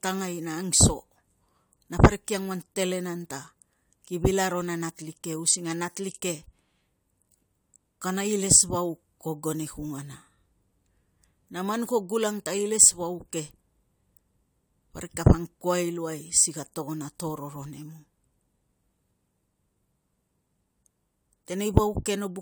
angtangai, na angso, na parik kia angon telan an ta ki vil aro na natlik ke using a natik ke kana ilesvauk ko gon e kungana. Na man kulo gulang ta ilesvauk ke parik kapa angkuai luai si ka togon a to roron emung. Tenei vauk ke no buk